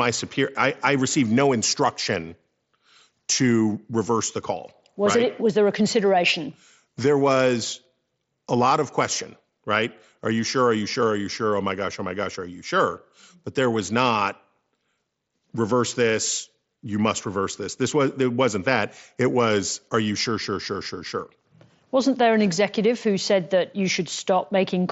my superior, I, I received no instruction to reverse the call. Was right? it? Was there a consideration? There was a lot of question. Right? Are you sure? Are you sure? Are you sure? Oh my gosh! Oh my gosh! Are you sure? But there was not reverse this, you must reverse this. This was it wasn't that. It was are you sure sure sure sure sure. Wasn't there an executive who said that you should stop making